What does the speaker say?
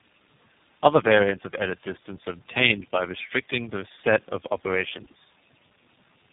Other variants of edit distance are obtained by restricting the set of operations.